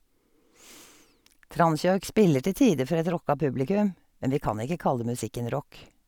Transjoik spiller til tider for et rocka publikum, men vi kan ikke kalle musikken rock.